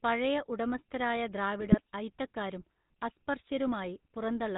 പഴയ ഉടമസ്ഥരായ ദ്രാവിഡർ അയിത്തക്കാരും അസ്പർശ്യരുമായി പുറന്തള്ളപ്പെട്ടു